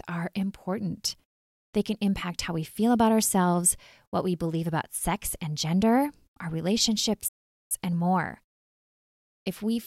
are important. They can impact how we feel about ourselves, what we believe about sex and gender, our relationships, and more. If we